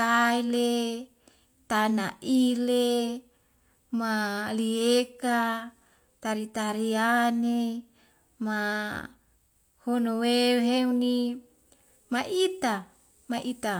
kaele tana ile ma lieka tari tariane ma hono wew heuni ma'ita ma'ita